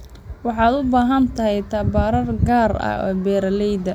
Waxay u baahan tahay tababar gaar ah beeralayda.